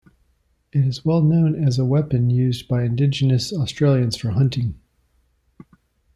It is well known as a weapon used by Indigenous Australians for hunting.